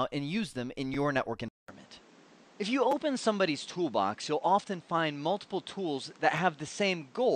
and use them in your network environment. If you open somebody's toolbox, you'll often find multiple tools that have the same goal